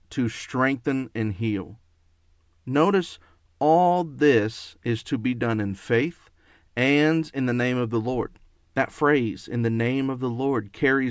to strengthen and heal. Notice all this is to be done in faith and in the name of the Lord. That phrase, in the name of the Lord, carries